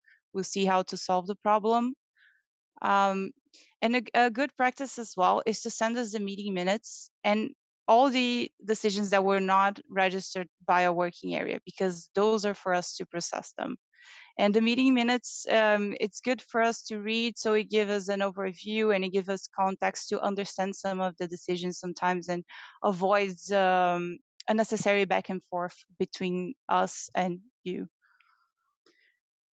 We'll see how to solve the problem. Um, and a, a good practice as well is to send us the meeting minutes and all the decisions that were not registered by a working area because those are for us to process them. And the meeting minutes, um, it's good for us to read. So it gives us an overview and it gives us context to understand some of the decisions sometimes and avoids um, unnecessary back and forth between us and you.